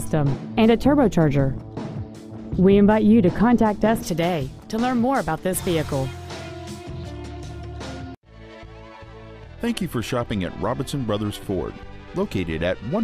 system, and a turbocharger. We invite you to contact us today to learn more about this vehicle. Thank you for shopping at Robinson Brothers Ford, located at